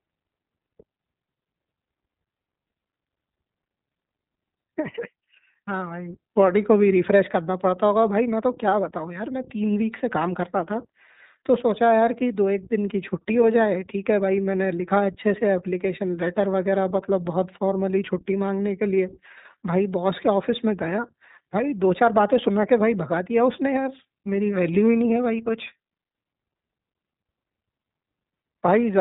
हाँ भाई बॉडी को भी रिफ्रेश करना पड़ता होगा भाई मैं तो क्या बताऊं यार मैं तीन वीक से काम कर रहा था तो सोचा यार कि दो एक दिन की छुट्टी हो जाए ठीक है भाई मैंने लिखा अच्छे से एप्लीकेशन लेटर वगैरह मतलब बहुत फॉर्मली छुट्टी मांगने के लिए भाई बॉस के ऑफिस में गया भाई दो चार बातें सुना के भाई भगा दिया उसने यार मेरी वैल्यू ही नहीं है भाई कुछ भाई